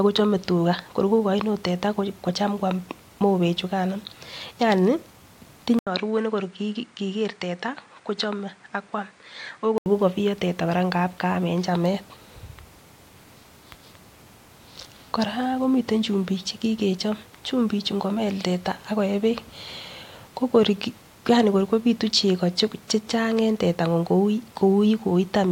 kochome tugaa, kor kogoin ot teta kochem kwam mobek chekano Yani tinye orubut nekor kigeer tata kochome ak kwam okor ko kobiyo tata ngap kaam en chamet. koraa komiten chumbik chekikechob, chumbik chuu ngomel tata ak koyee beek ko kor Yani kor kopitu chego chechang en tetanguny kou yekotam